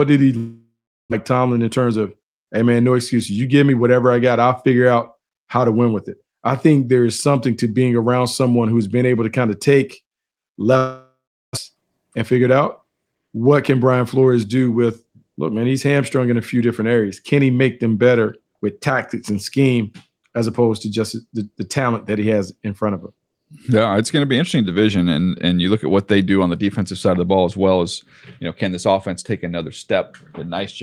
did he Mike Tomlin in terms of, hey man, no excuses. You give me whatever I got, I'll figure out how to win with it. I think there is something to being around someone who's been able to kind of take lesser and figure it out. What can Brian Flores do with look, man, he's hamstrung in a few different areas. Can he make them better with tactics and scheme as opposed to just the, the talent that he has in front of him. Yeah, it's going to be interesting division, and and you look at what they do on the defensive side of the ball as well as, you know, can this offense take another step? A nice